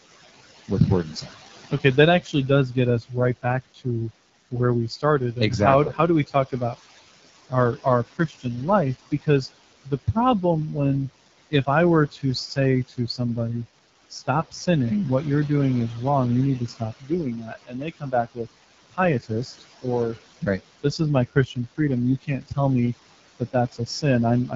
with word and sacrament. Okay, that actually does get us right back to where we started. And exactly. How, how do we talk about our our Christian life? Because the problem when if I were to say to somebody, "Stop sinning. What you're doing is wrong. You need to stop doing that," and they come back with pietist or right. This is my Christian freedom. You can't tell me that that's a sin. I'm